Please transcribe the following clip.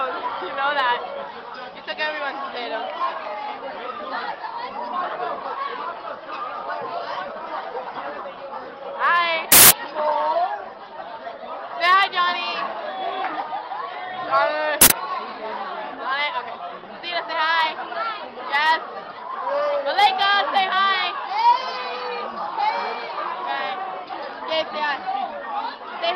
You know that. You took everyone's potatoes. Hi. Say hi, Johnny. Johnny. Johnny? Okay. Christina, say hi. Jess. Malika, say hi. Hey. Hey. Okay. Gabe, say hi. Say